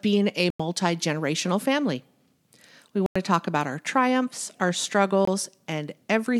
being a multi generational family. We want to talk about our triumphs, our struggles, and everything